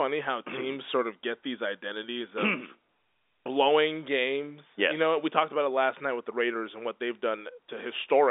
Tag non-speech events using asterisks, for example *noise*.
funny how teams sort of get these identities of *clears throat* blowing games. Yes. You know, we talked about it last night with the Raiders and what they've done to historic